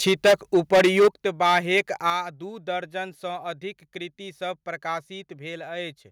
दीक्षितक उपर्युक्त बाहेक आ दू दर्जनसँ अधिक कृतिसभ प्रकाशित भेल अछि।